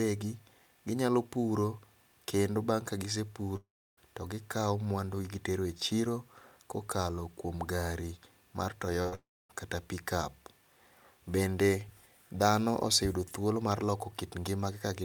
giwegi. Ginyalo puro kendo bang' ka gisepuro to gikawo mwandu gitero e chiro kokalo kuom gari mar toyota kata pickup . Bende dhano oseyudo thuolo mar loko kik ngimagi kaka